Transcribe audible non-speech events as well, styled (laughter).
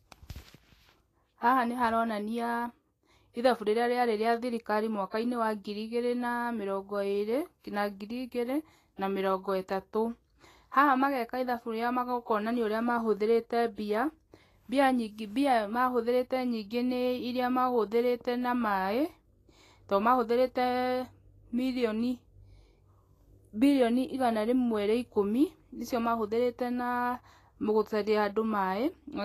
Haha nĩ haronania ithabu rĩrĩa rĩarĩ rĩa thirikari mwaka-inĩ wa ngiri igĩrĩ na mĩrongo ĩrĩ na ngiri igĩrĩ na mĩrongo ĩtatũ. Haha mageka ithabu rĩa kuonania ũrĩa mahũthĩrĩte mbia. Mbia mahũthĩrĩre nyingĩ nĩ irĩa mahũthĩrĩte na maaĩ tondũ mahũthĩrĩte mirioni, birioni igana rĩmwe rĩa ikũmi nĩcio mahũthĩrĩte na (inaudible) andũ maaĩ.